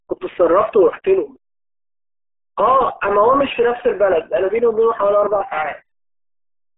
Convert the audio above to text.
كنت اتصرفت ورحت له اه اما هو مش في نفس البلد انا بيني وبينه حوالي اربع ساعات